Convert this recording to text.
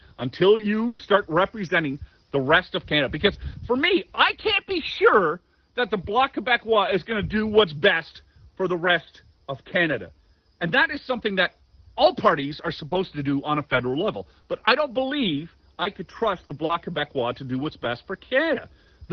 Until you start representing the rest of Canada. Because for me, I can't be sure that the Bloc Quebecois is going to do what's best for the rest of Canada. And that is something that all parties are supposed to do on a federal level. But I don't believe I could trust the Bloc Quebecois to do what's best for Canada.